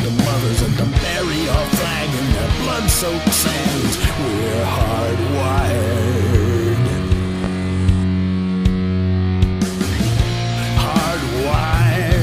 the mothers, and to bury our flag in their blood-soaked sands. We're hardwired.